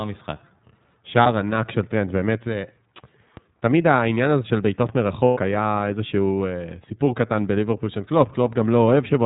המשחק. שער ענק של טרנד, באמת זה... תמיד העניין הזה של בעיטות מרחוק היה איזשהו אה, סיפור קטן בליברפול של קלופ. קלופ גם לא אוהב שבועטים